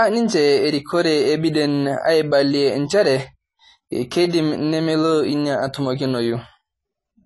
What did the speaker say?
ninje erikore e Biden aibalie njere kedim nemelo ina atumokinoyu